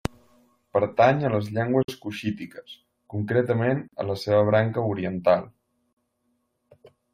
Pertany a les llengües cuixítiques, concretament a la seva branca oriental.